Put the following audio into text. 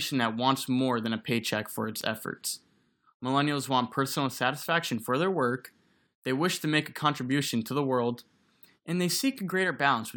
that wants more than a paycheck for its efforts. Millennials want personal satisfaction for their work they wish to make a contribution to the world, and they seek a greater balance